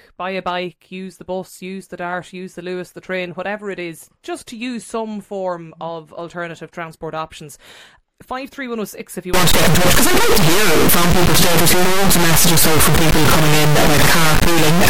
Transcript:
buy a bike, use the bus, use the dart, use the Luas, the train, whatever it is, just to use some form of alternative transport options. 53106 if you want to get in touch because I'd like to hear from people today. There's loads of messages though from people coming in about carpooling